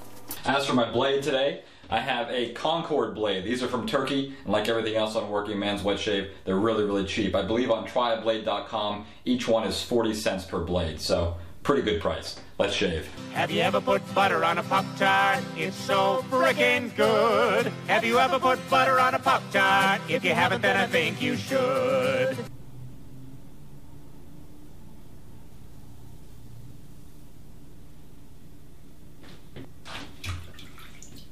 As for my blade today, I have a Concord blade. These are from Turkey, and like everything else on Working Man's Wet Shave, they're really, really cheap. I believe on tryablade.com, each one is 40 cents per blade, so pretty good price. Let's shave. Have you ever put butter on a Pop-Tart? It's so freaking good. Have you ever put butter on a Pop-Tart? If you haven't, then I think you should.